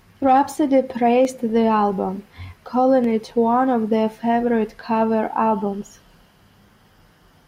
Rhapsody praised the album, calling it one of their favorite cover albums.